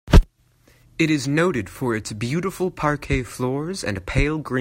It is noted for its beautiful parquet floors and pale green